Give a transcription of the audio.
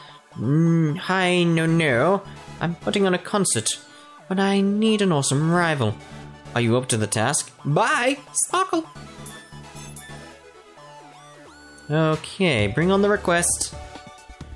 Mm, hi, no, no. I'm putting on a concert, but I need an awesome rival. Are you up to the task? Bye, Sparkle. Okay, bring on the request